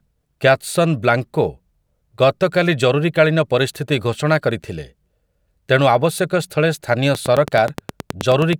କ୍ୟାଥ୍‌ସନ୍ Blanco ଗତକାଲି ଜରୁରୀକାଳୀନ ପରିସ୍ଥିତି ଘୋଷଣା କରିଥିଲେ, ତେଣୁ ଆବଶ୍ୟକ ସ୍ଥଳେ ସ୍ଥାନୀୟ ସରକାର ଜରୁରୀକାଳୀନ